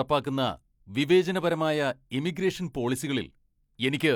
നടപ്പാക്കുന്ന വിവേചനപരമായ ഇമിഗ്രേഷൻ പോളിസികളിൽ എനിക്ക്